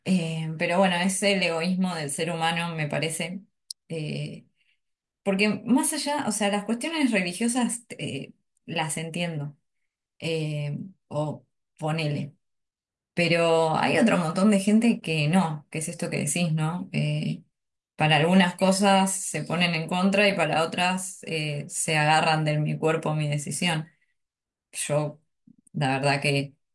Eh, pero bueno, es el egoísmo del ser humano, me parece. eh, porque más allá, o sea, las cuestiones religiosas eh, las entiendo eh, o ponele. Pero hay otro montón de gente que no, que es esto que decís, ¿no? Eh, para algunas cosas se ponen en contra y para otras eh, se agarran del mi cuerpo, mi decisión. Yo, la verdad que